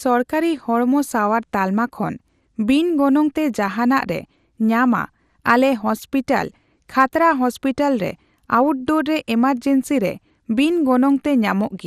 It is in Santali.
ᱥᱚᱨᱠᱟᱨᱤ ᱦᱚᱲᱢᱚ ᱥᱟᱣᱟᱨ ᱛᱟᱞᱢᱟ ᱠᱷᱚᱱ ᱵᱤᱱ ᱜᱚᱱᱚᱝᱛᱮ ᱡᱟᱦᱟᱱᱟᱜ ᱨᱮ ᱧᱟᱢᱟ ᱟᱞᱮ ᱦᱚᱥᱯᱤᱴᱟᱞ ᱠᱷᱟᱛᱲᱟ ᱦᱚᱥᱯᱤᱴᱟᱞ ᱨᱮ ᱟᱣᱩᱴᱰᱳᱨ ᱨᱮ ᱮᱢᱟᱨᱡᱮᱱᱥᱤ ᱨᱮ ᱵᱤᱱ ᱜᱚᱱᱚᱝᱛᱮ ᱧᱟᱢᱚᱜ